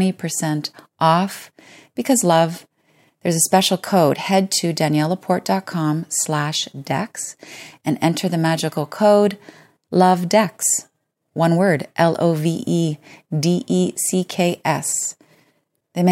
20% off because love. There's a special code. Head to daniellelaporte.com slash decks and enter the magical code love One word, L O V E D E C K S. They